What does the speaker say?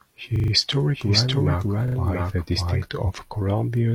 Historic Landmark by the District of Columbia's